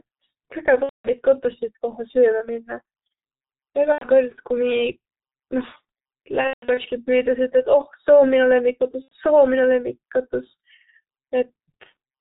kõgõ parõmbit kotussit, kohe süümä minnäq. Ega kõrd, ku miiq, noh, läämiq kosklit müüdä, sa ütlet: oh, seo om mino lemmikkottus, seo om mino lemmikkottus, et